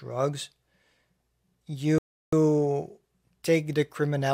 drugs, you take the criminality